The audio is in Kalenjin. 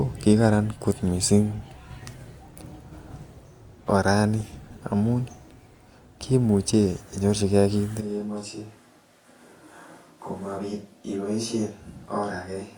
kikaran kot missing Irani kimuche inyorchigee kit neimoche komonut iboishen or age